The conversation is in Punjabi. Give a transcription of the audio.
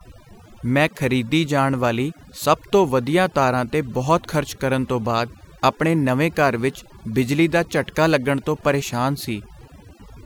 ਮੈਂ ਖਰੀਦੀ ਜਾਣ ਵਾਲੀ ਸਭ ਤੋਂ ਵਧੀਆ ਤਾਰਾਂ 'ਤੇ ਬਹੁਤ ਖਰਚ ਕਰਨ ਤੋਂ ਬਾਅਦ ਆਪਣੇ ਨਵੇਂ ਘਰ ਵਿੱਚ ਬਿਜਲੀ ਦਾ ਝਟਕਾ ਲੱਗਣ ਤੋਂ ਪਰੇਸ਼ਾਨ ਸੀ।